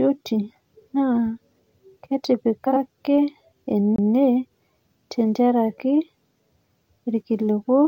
ratioti naa ketipikake ene te nkaraki irkiliku